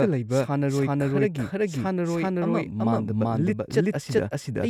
ꯂꯩꯕ ꯁꯥꯟꯅꯔꯣꯏ ꯈꯔꯒꯤ ꯁꯥꯟꯅꯔꯣꯏ ꯑꯃ ꯃꯥꯟꯗꯕ ꯂꯤꯆꯠ ꯑꯁꯤꯗ